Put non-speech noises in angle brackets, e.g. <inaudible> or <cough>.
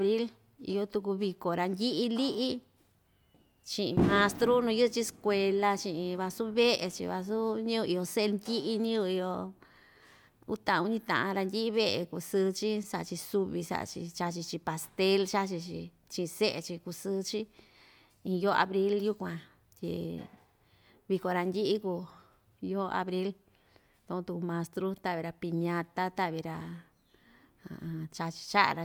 abril iyo tuku viko randɨꞌɨ liꞌi chiꞌin <noise> mastru nuu yɨꞌɨ‑chi skuela chiꞌin vasu veꞌe‑chi vasu ñiyɨvɨ iyo seꞌe ndɨꞌɨ ñiyɨvɨ iyo uu taꞌan uñi taꞌan randɨꞌɨ veꞌe kusɨɨ‑chi saꞌa‑chi suvi saꞌa‑chi chachi‑chi pastel chachi‑chi chiꞌin seꞌe‑chi kusɨɨ‑chi iin yoo abril yukuan tyi viko randɨꞌɨ kuu yoo abril takuan tuku mastru taꞌvi‑ra piñata taꞌvi‑ra <hesitation> chachi chaꞌa‑ra